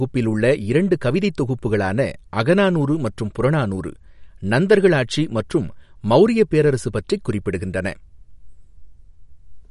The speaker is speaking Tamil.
தொகுப்பில் உள்ள இரண்டு கவிதைத் தொகுப்புகளான அகநானூறு மற்றும் புறநானூறு நந்தர்கள் ஆட்சி மற்றும் மௌரியப் பேரரசு பற்றிக் குறிப்பிடுகின்றன.